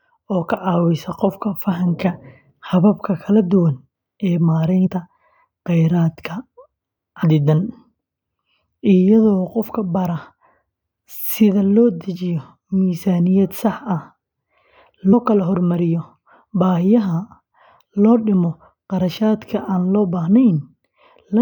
oo ka caawisa qofka fahamka hababka kala duwan ee maaraynta kheyraadka xaddidan, iyadoo qofka bara sida loo dejiyo miisaaniyad sax ah, loo kala hormariyo baahiyaha, loo dhimo kharashaadka aan loo baahnayn, lana